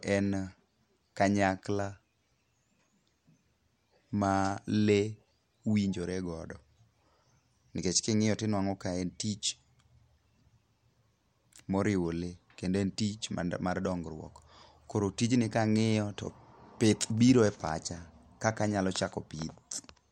en, kanyakla ma le winjore godo. Nikech king'iyo tinwang'o ka en tich moriwo le kendo en tich mar dongruok. Koro tijni kang'iyo to pith biro e pacha, kaka anyalo chako pith.